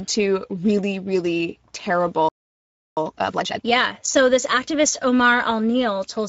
to really really terrible uh, bloodshed. Yeah. So this activist Omar Al Neil told